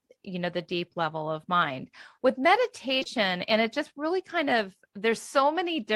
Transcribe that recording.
you know the deep level of mind. With meditation, and it just really kind of there's so many